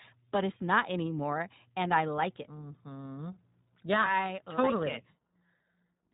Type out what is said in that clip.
but it's not anymore. And I like it. Mm-hmm. Yeah, I totally. Like it.